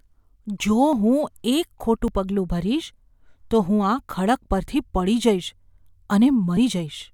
જો હું એક ખોટું પગલું ભરીશ, તો હું આ ખડક પરથી પડી જઈશ અને મરી જઈશ.